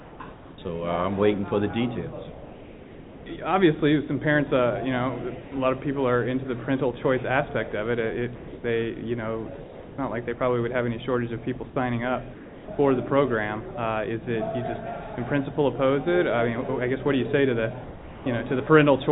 so I'm waiting for the details obviously, some parents, uh, you know, a lot of people are into the parental choice aspect of it. It's they, you know, it's, not like they probably would have any shortage of people signing up for the program. Uh, is it you just in principle oppose it? I mean, I guess what do you say to the you know, to the parental